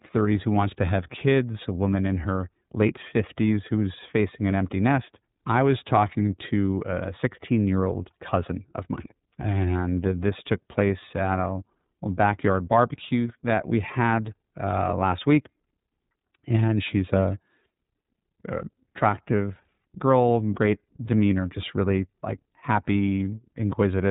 30s who wants to have kids, a woman in her late 50s who's facing an empty nest. I was talking to a 16 year old cousin of mine. And this took place at a backyard barbecue that we had uh, last week. And she's a, a attractive girl, great demeanor, just really like happy, inquisitive,